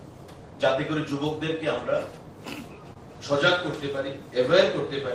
যাতে করে যুবকদেরকে আমরা সজাগ করতে পারি অ্যাওয়ার করতে পারি